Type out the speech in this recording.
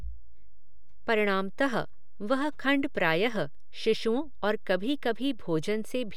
परिणामतः वह खण्ड प्रायः शिशुओं और कभी कभी भोजन से